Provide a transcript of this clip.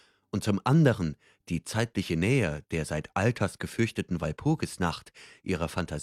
und zum anderen die zeitliche Nähe der seit Alters gefürchteten Walpurgisnacht ihrer Fantasie